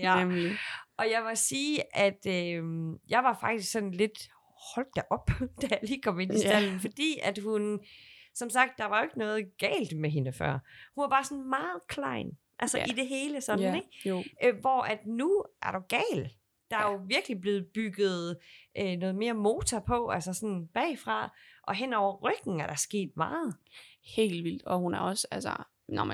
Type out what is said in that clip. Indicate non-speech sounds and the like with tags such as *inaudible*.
Ja. Nemlig. Og jeg må sige, at øh, jeg var faktisk sådan lidt, holdt da op, *laughs* da jeg lige kom ind i stallen, ja. fordi at hun, som sagt, der var jo ikke noget galt med hende før. Hun var bare sådan meget klein, altså yeah. i det hele sådan, yeah. ikke? Jo. Øh, hvor at nu er du gal. Der er ja. jo virkelig blevet bygget øh, noget mere motor på, altså sådan bagfra, og hen over ryggen er der sket meget. Helt vildt, og hun er også, altså, når man